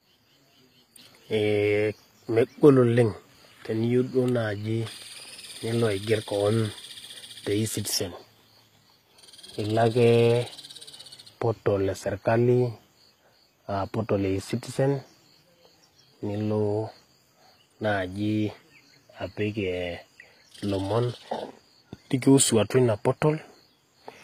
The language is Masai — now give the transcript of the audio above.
Eeh megol oleng' teniyou duo naji niloaigerr koon te e-citizen. Iloakee portal eserkali aaportal e e-citizen, niloo naji apik eeh ilomon likihusu atua ina portal